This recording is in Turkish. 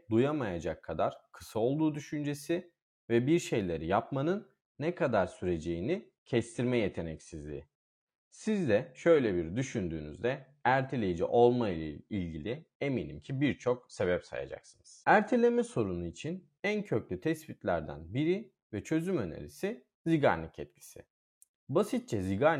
duyamayacak kadar kısa olduğu düşüncesi ve bir şeyleri yapmanın ne kadar süreceğini kestirme yeteneksizliği. Siz de şöyle bir düşündüğünüzde erteleyici olma ile ilgili eminim ki birçok sebep sayacaksınız. Erteleme sorunu için en köklü tespitlerden biri ve çözüm önerisi Zigarnik etkisi. Basitçe Zigarnik